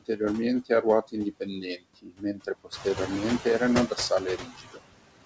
anteriormente a ruote indipendenti, mentre posteriormente erano ad assale rigido.